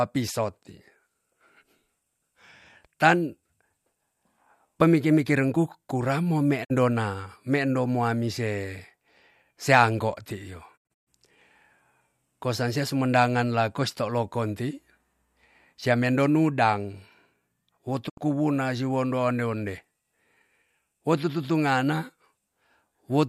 umpapiso ti. tan pemiki mikirenku kuramo me endo na meendon muamise se angko ti yo. kos san sia sumandengen lakos to lokon ti, sia mendon nundang wo tuku wuna jiwondo onde onde wo tututu ngana wo